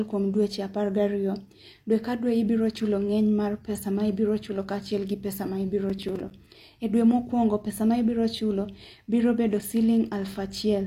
kuom dweche apar gariyo, dwe ka dwe ibiro chulo ng'eny mar pesa[sc] ma ibiro chulo kachiel kod pesa ma ibiro chulo.E dwe mokuongo pesa ma ibiro chulo biro bedo siling aluf achiel,